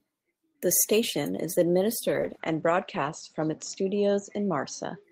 The station is administered and broadcasts from its studios in Marsa.